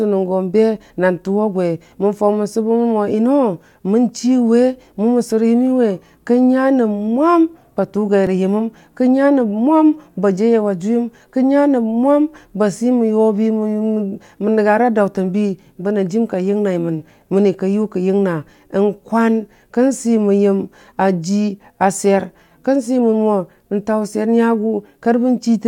sʊiməngo be nan rʊwa gwe, mən faʊ mən sʊgʊmən mo yʊnoo, mən chii yʊwe, mə mən sʊrə n yəmi we kən nya nəb mʊam ba tʊgai rə yəməm, kə nya nəb mwam ba jaiye wa jʊwʊying, kən nya nəb mwam ba swimən yʊbi wʊ mən nənga ra daʊtənbəwi banənjim ka yəngnaimən məni kənyu yəngna, n kwan kən swimən yəm a jʊi a swer, kən swimən mo ntaʊswer nyagʊ kar bən chii